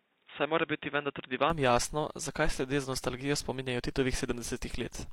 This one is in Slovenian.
Saj mora biti vendar tudi vam jasno, zakaj se ljudje z nostalgijo spominjajo Titovih sedemdesetih let.